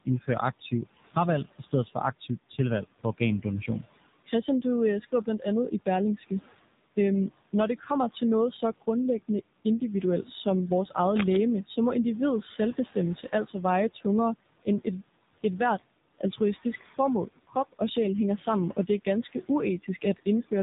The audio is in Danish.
indføre aktivt fravalg i stedet for aktivt tilvalg på organdonation. Christian, du øh, skriver blandt andet i Berlingske, øhm, når det kommer til noget så grundlæggende individuelt som vores eget læme, så må individets selvbestemmelse altså veje tungere end et, et hvert altruistisk formål. Krop og sjæl hænger sammen, og det er ganske uetisk at indføre